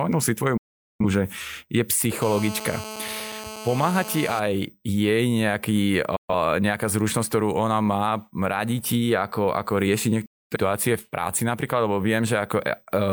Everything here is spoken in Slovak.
spomenul si tvoju že je psychologička. Pomáha ti aj jej nejaký, nejaká zručnosť, ktorú ona má, radí ti, ako, ako rieši niektoré situácie v práci napríklad, lebo viem, že ako e, e,